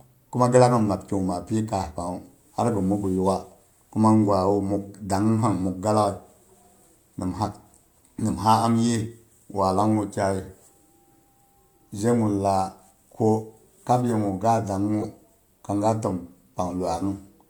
kuma gi lak gin mab kigu ma pi kaas pangngu hal gi mu gi yuk'a, kuma gwawu, dangng pang mukgi lag'ai. nimha nimha am yis wallang wukyai zhe gulla, ko kab yegu ga dangngu kang ga təm pang luak'ung